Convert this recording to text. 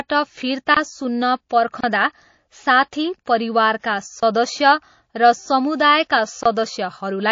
फिर्ता सुन्न पर्खँदा साथी, परिवारका सदस्य र समुदायका सदस्यहरूलाई